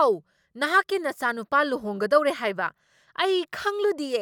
ꯅꯍꯥꯛꯀꯤ ꯅꯆꯥꯅꯨꯄꯥ ꯂꯨꯍꯣꯡꯒꯗꯧꯔꯦ ꯍꯥꯏꯕ ꯑꯩ ꯈꯪꯂꯨꯗꯤꯌꯦ!